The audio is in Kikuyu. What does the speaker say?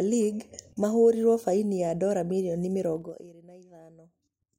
League mahũũrĩtwo baĩni ya dora mirioni mĩrongo ĩĩrĩ na ithano